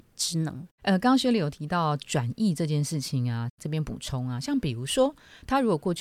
职能。呃，刚刚学里有提到转移这件事情啊，这边补充啊，像比如说他如果过